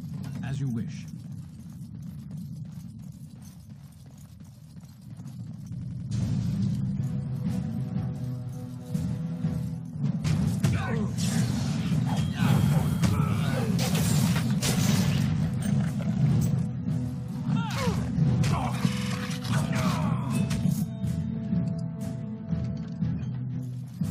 you wish.